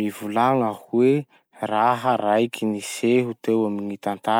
mivolagna hoe raha raiky niseho teo amy gny tantaran'i